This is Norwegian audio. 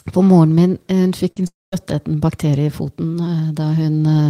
på moren min eh, hun fikk en kjøttetende bakterie i foten eh, da hun,